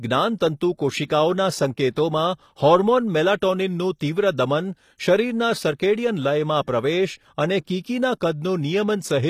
જ્ઞાનતંતુ કોશિકાઓના સંકેતોમાં હોર્મોન મેલાટોનિનનું તીવ્ર દમન, શરીરના સર્કેડિયન લયમાં પ્રવેશ અને કીકીના કદનું નિયમન સહિત